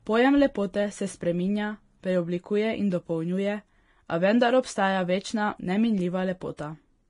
Pojem lepote se spreminja, preoblikuje in dopolnjuje, a vendar obstaja večna, neminljiva lepota.